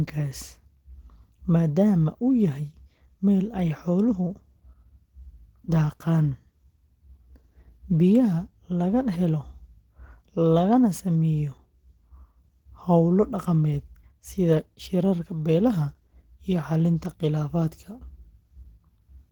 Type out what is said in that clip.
deegaankaas, maadaama uu u yahay meel ay xooluhu daaqaan, biyaha laga helo, lagana sameeyo hawlo dhaqameed sida shirarka beelaha iyo xallinta khilaafaadka.